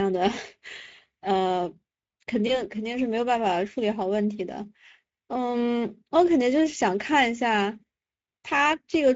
样的，呃，肯定肯定是没有办法处理好问题的。嗯，我肯定就是想看一下他这个